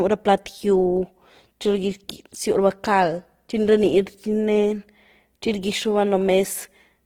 ra plat gyw, txi ry rzyú raba cald, chi rani rynen, txi rgyx raba ni loo mez,